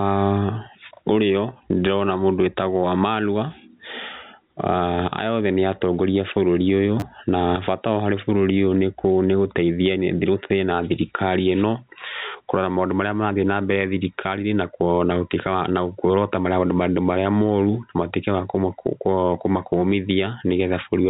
ũrĩo, nĩ ndĩrona mũndũ wĩtagwo Wamalwa. Aya othe nĩ atongoria a bũrũri ũyũ na bata wao harĩ bũrũri ũyũ nĩ gũteithia thirikari ĩno, kũrora maũndũ marĩa marathiĩ na mbere thirikari-inĩ ĩno na kuorota maũndũ marĩa moru matuĩke a kũmakũmithia nĩgetha bũrũri